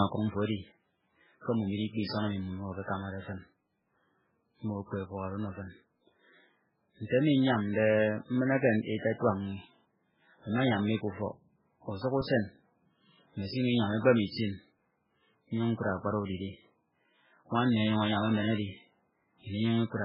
ọkuk fi edi ke mmumo ldikpe lsọn emi mmumo lkikamade fin, mmo ekpe okuk oro ono fin. Nte emi nyamde, mmīn eke etatuak mi, ami mayam mi k’utọk, usuk usen misinyuñ lnyam ekpeme lfin nkud akpri udiri, nwan mmi ọnyañ anyam emen edi nnyin ikud